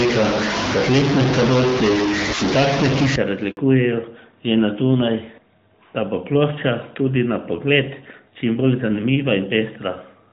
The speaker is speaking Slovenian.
mleka, različne starosti in takšne, ki se razlikujejo že na zunaj, da bo plošča tudi na pogled čim bolj zanimiva in pestra.